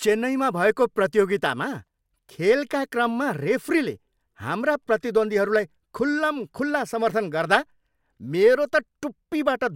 चेन्नईमा भएको प्रतियोगितामा खेलका क्रममा रेफ्रीले हाम्रा प्रतिद्वन्दीहरूलाई खुल्लमखुल्ला समर्थन गर्दा मेरो त टुप्पीबाट